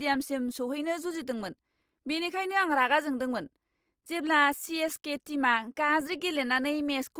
स्टेडियामसिम सौहैनो जुजिदोंमोन, बेनिखायनो आं रागा जोंदोंमोन जेब्ला सि.एस.के. टिमआ गाज्रि गेलेनानै मेचखौ